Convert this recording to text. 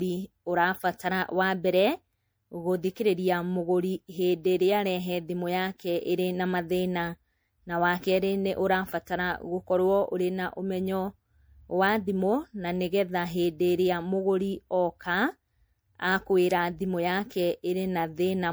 ũrabatara wa mbere, gũthikĩrĩria mũgũri hĩndĩ ĩrĩa arehe thimũ yake ĩrĩ na mathĩna, na wa kerĩ, ũrabatara gũkorwo ũrĩ na ũmenyo wa thimũ, na nĩgetha hĩndĩ ĩrĩa mugũri oka akwĩra thimũ yake ĩrĩ na thĩna